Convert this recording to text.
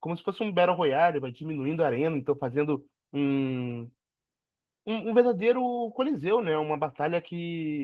como se fosse um Battle Royale, vai diminuindo a arena, então fazendo. um um, um verdadeiro Coliseu, né? Uma batalha que.